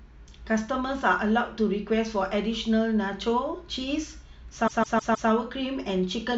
customers are allowed to request for additional nacho cheese sour cream and chicken